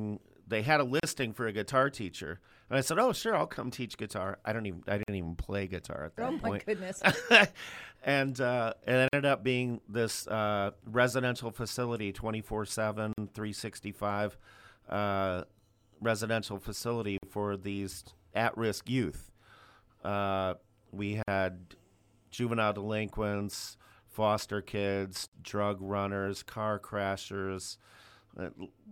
They had a listing for a guitar teacher, and I said, "Oh, sure, I'll come teach guitar." I don't even I didn't even play guitar at that oh, point. Oh my goodness! and uh, it ended up being this uh, residential facility, 24/7, 365 uh, residential facility for these at-risk youth. Uh, we had juvenile delinquents, foster kids, drug runners, car crashers. Uh,